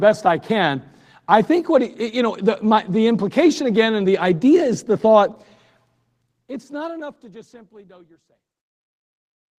best I can, I think what, you know, the, my, the implication again and the idea is the thought it's not enough to just simply know you're saved.